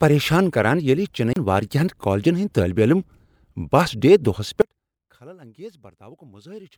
پرٮ۪شان کران ییٚلہِ چنئی واریاہن کالجن ہنٛدۍ طٲلبہِ علم بس ڈے دۄہہس پیٹھ چھ